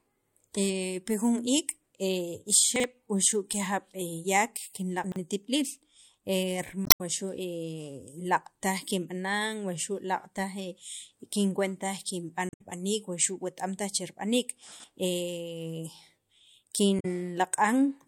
pi jun iik' ixeb' wuxu' kijab' yak kinlaq' nitib'iliil rimal wa xu' laaq' taj kinb'anan, wa xu' laaq' taj, wuxu' kinkuwen taj kinb'an rib'aniik wuxu' wet- am taj che rib'aniik, kinlaq'an